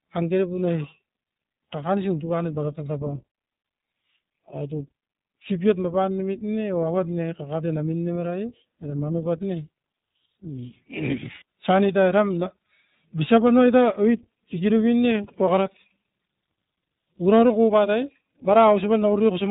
an tera punai. Taka nisium tupanoit naua tin tapaun autup sipiot napan omit ne o awat no kakatoi namin nem era'i era mani oupat ne, sanit airan na bisa panoit a oit kikiruvin ne, pua karat ura roku bakai, bara osipan au riu kosimorio